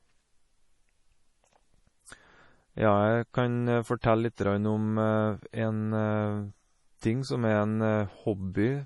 Ja, jeg kan fortelle lite grann om en ting som er en hobby.